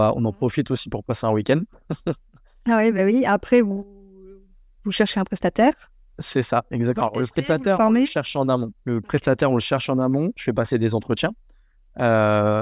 va, on en profite aussi pour passer un week-end. ah oui, bah oui. Après, vous, vous cherchez un prestataire c'est ça, exactement. le prestataire, on le cherche en amont. Le prestataire, on le cherche en amont. Je fais passer des entretiens. Euh,